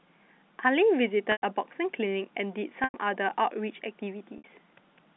Ali visited a boxing clinic and did some other outreach activities